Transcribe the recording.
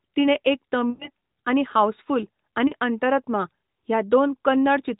तिणें एक तमीळ, आनी हावसफुल्ल आनी अंतरात्मा ह्या दोन कन्नड